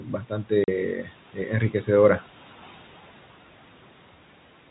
bastante eh, enriquecedora.